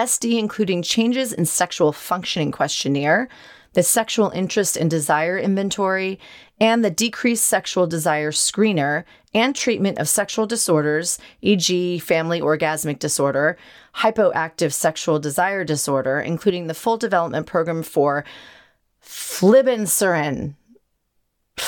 SD, including changes in sexual functioning questionnaire, the sexual interest and desire inventory, and the decreased sexual desire screener, and treatment of sexual disorders, e.g., female orgasmic disorder, hypoactive sexual desire disorder, including the full development program for flibanserin.